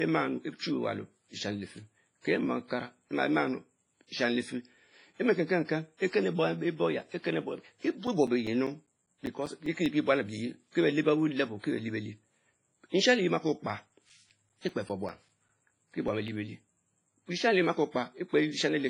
kie ma Emaa miu, echery wa kie ma okam Cesham lee feh lesmann lefch, Kmie ken ken ken, eken eborgs (ekann ebuobonyinu because Kie kie pieh buan ebeye keken elebabo labbo kie bal lisch bee cich, leshami elica emake Okpa, Ekpen for buan abeye kie be lie belie, leshami elie mato kpa Okpe leshain wie